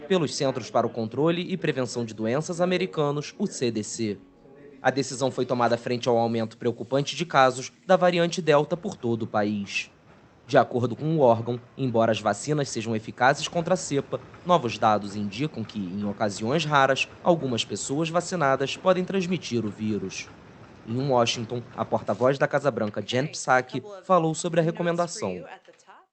pelos Centros para o Controle e Prevenção de Doenças Americanos, o CDC. A decisão foi tomada frente ao aumento preocupante de casos da variante Delta por todo o país. De acordo com o órgão, embora as vacinas sejam eficazes contra a cepa, novos dados indicam que, em ocasiões raras, algumas pessoas vacinadas podem transmitir o vírus. Em Washington, a porta-voz da Casa Branca, Jen Psaki, falou sobre a recomendação.